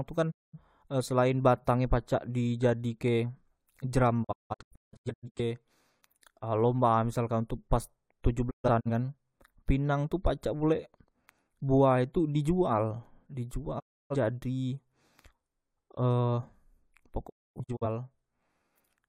tu kan selaen batange pacak di jadike jerambah cak itu pacak jadi ke e lomba misalkan ontok pas tuju belasan kan pinang tu pacak pulek buahe tu dijual dijual jadi e pokok pacak dijual